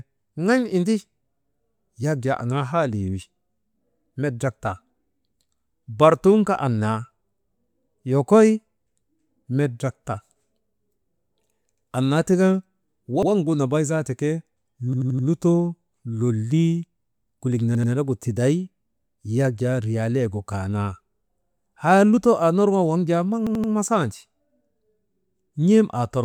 nan̰ indi yak jaa aŋaa haalii wi met drak tan bartun kaa annaa, yokoy met draktan annaa tika, waŋgu nambay zaata ke lutoo lolii kulik nenegu tiday yak jaa riyaalaayegu kaanaa. Haa lutoo aanorŋoo waŋ jaa maŋ masandi n̰em aatorŋo,